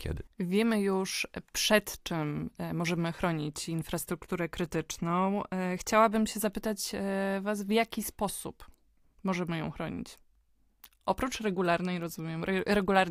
kiedy? Wiemy już przed czym e, możemy chronić infrastrukturę krytyczną. E, chciałabym się zapytać e, Was, w jaki sposób możemy ją chronić? oprócz regularnej, rozumiem, re regularnych